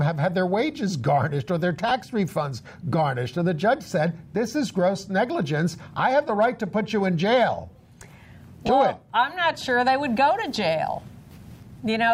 have had their wages garnished or their tax refunds garnished. And the judge said, This is gross negligence. I have the right to put you in jail. Do well, it. I'm not sure they would go to jail. You know,